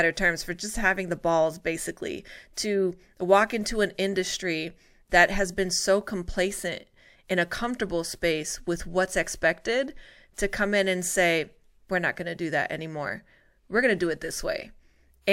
better terms, for just having the balls basically to walk into an industry that has been so complacent in a comfortable space with what's expected to come in and say, we're not going to do that anymore. We're going to do it this way.